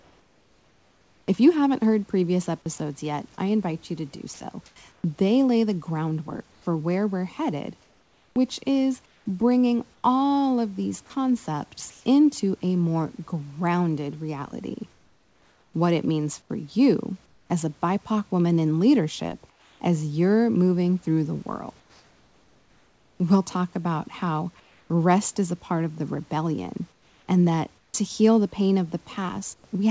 If you haven't heard previous episodes yet, I invite you to do so. They lay the groundwork for where we're headed, which is bringing all of these concepts into a more grounded reality. What it means for you as a BIPOC woman in leadership as you're moving through the world. We'll talk about how rest is a part of the rebellion, and that to heal the pain of the past, we